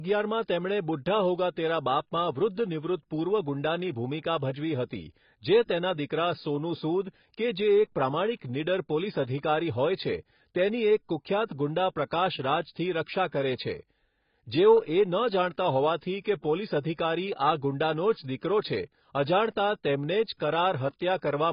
અગિયારમાં તેમણે બુઢ્ઢા હોગા તેરા બાપમાં વૃદ્ધ નિવૃત્ત પૂર્વ ગુંડાની ભૂમિકા ભજવી હતી જે તેના દીકરા સોનુ સૂદ, કે જે એક પ્રામાણિક નીડર પોલિસ અધિકારી હોય છે, તેની એક કુખ્યાત ગુંડા પ્રકાશ રાજથી રક્ષા કરે છે, જેઓ એ ન જાણતા હોવાથી કે પોલિસ અધિકારી આ ગુંડાનો જ દીકરો છે, અજાણતા તેમને જ કરાર હત્યા કરવા